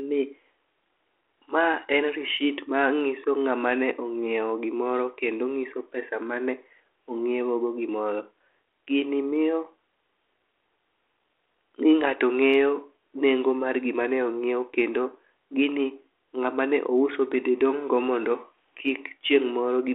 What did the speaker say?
ni ma en receipt manyiso ng'ama ne ong'iewo gimoro kendo nyiso pesa mane ong'iewogo gimoro. Gini miyo ni ng'ato ng'eyo nengo mar gima ne ong'iewo kendo gini ng'at mane ouso bende dong'go mondo kik chieng moro